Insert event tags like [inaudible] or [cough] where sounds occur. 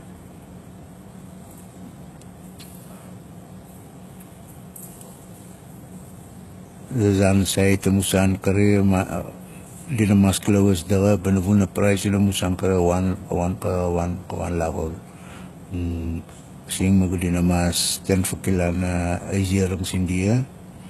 A za zaan saait a mu saan kari maa- ka dina maas klawas pana vuna a praais iwana m san kari xa waan wa- waan waan ka waan a waan laaxur [hesitation] masing ma gat dina mas tein fakilaan a iziaring zindia